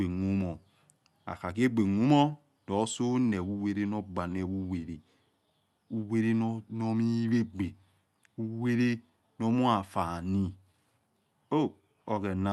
mumor hakhagiegbe mumor losono yuwele nor gbane uwele uwele nomiwe gbe uwele nomuafano oh oghena